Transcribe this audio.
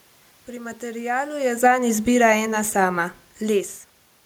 Pri materialu je zanj izbira ena sama: 'Les.